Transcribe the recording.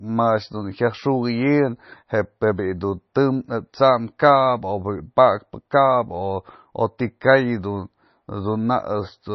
ma a'ax dun jyaj xukëyi'i je bi'i du tëm sam kabë o bi'i pa'akpë kabë o ti ka'ay dun nak este